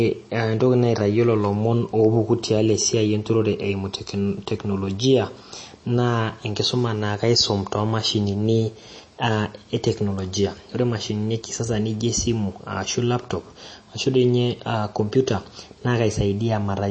entoki naitayiolo lomon opuku tialo esiai enturore eimu teknolojia naa enkisuma naa kaisum toomashini aa eteknolojia, ore mashinini ekisasa nijo esimu ashu laptop ashu dii ninye computer naa kaisaidia